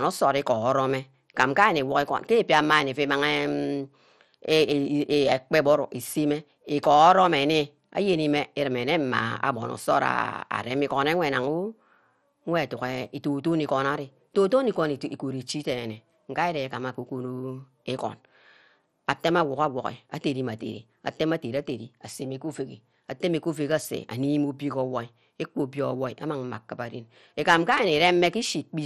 nsort je kpana ogun wod mme igad imonor nsort igohor mmeh igam nge ari-ni-wug igon gbange ibia-mani, image ekpa igburu iseeh mmeh igunor mme nni ayeni mmeh mma nne aboni nsort arem igoneh enwe mmeh nag oh, nwe edunk enh ido-don igon ari, idon don igon idit, igort ichi dene, nge ari gamah gogo-nnor igon atte mme awug-awugi adene-mme adene, atameh adene-adene aseme ku vugi atteme ku vuugi ase ani meh obio goi owoi, iku oboi orwoi amang mme akiba gee ren, igam nge ari ni-rem mmeh ke igbi